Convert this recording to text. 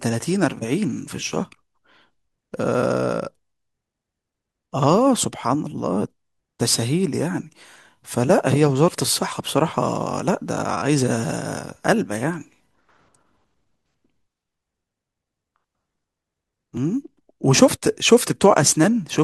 30 40 في الشهر آه, اه سبحان الله تسهيل يعني فلا هي وزارة الصحة بصراحة لا ده عايزة قلبة يعني مم. وشفت شفت بتوع اسنان شفت